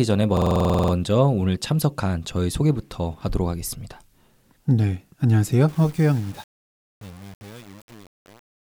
전에 먼저 오늘 참석한 저희 소개부터 하도록 하겠습니다. 네, 안녕하세요. 허규영입니다. 네, 안녕하세요. 윤희우입니다. 네,